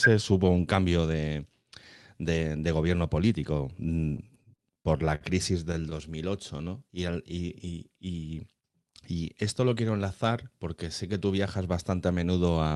hubo un cambio de, gobierno político mm, por la crisis del 2008, ¿no? y, y y esto lo quiero enlazar porque sé que tú viajas bastante a menudo a,